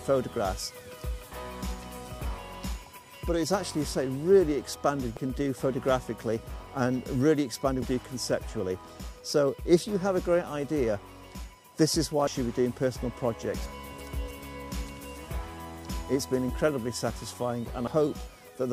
photographs. But it's actually say really expanded can do photographically and really expanded do conceptually. So if you have a great idea, this is why should be doing personal projects. It's been incredibly satisfying and hope that the